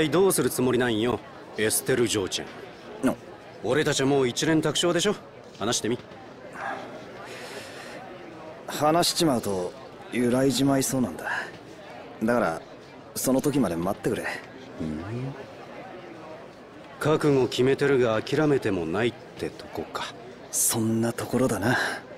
際どうするつもりなんよエステル嬢ちゃん俺たちはもう一連卓勝でしょ話してみ話しちまうと揺らいじまいそうなんだだからその時まで待ってくれ、うん、覚悟決めてるが諦めてもないってとこかそんなところだな